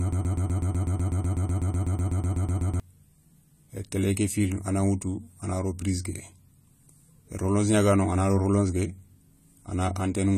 télé ké fili a na woutou, a na ro prize ké rolonzou gnaga noηa, a na ro rolonze ké a na anteni